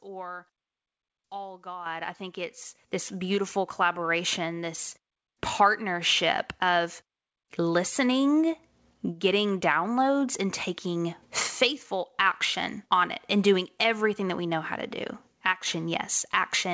or all God. I think it's this beautiful collaboration, this partnership of listening, getting downloads, and taking faithful action on it and doing everything that we know how to do. Action, yes. Action,